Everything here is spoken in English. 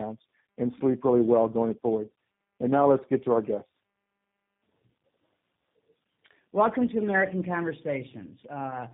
discounts and sleep really well going forward. And now let's get to our guest. Welcome to American Conversations. Uh,